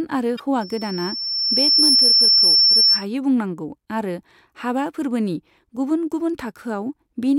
आरो हौवा गोदाना बेद मोन्थोरफोरखौ रोखायै बुंनांगौ आरो हाबा फोर्बोनि गुबुन गुबुन थाखोआव बिनि